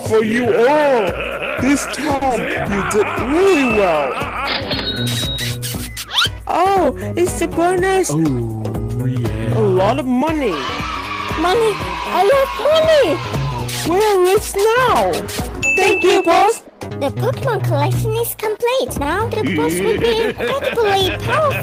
for you all! This time, you did really well! Oh, it's the bonus! Oh, yeah! A lot of money! Money! I love money! Where is now? Thank, Thank you, boss! The Pokemon collection is complete. Now the boss will be incredibly powerful.